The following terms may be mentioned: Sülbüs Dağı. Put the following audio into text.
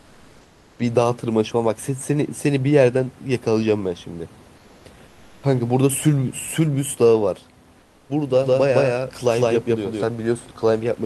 Bir dağ tırmanışı falan bak se- seni seni bir yerden yakalayacağım ben şimdi. Kanka burada Sül Sülbüs Dağı var. Burada bayağı climb yapılıyor. Sen biliyorsun climb yapmayı